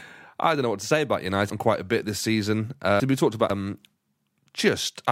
I don't know what to say about United. We talked about them quite a bit this season. Um, just, I